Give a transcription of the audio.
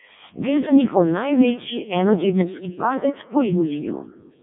Gre za njihov največji enotedenski padec po juliju.